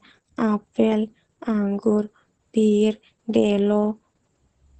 Apel, anggur, pir, delo,